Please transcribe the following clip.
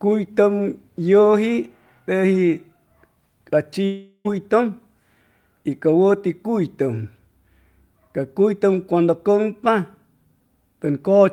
Cuytʉm yʉji teji ca chiji cuytʉm y ca wʉti cuytʉm ca cuytʉm cuando cʉŋpa ʉn